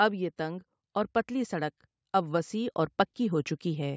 اب یہ تنگ اور پتلی سڑک اب وسیع اور پکی ہوچکی ہے ۔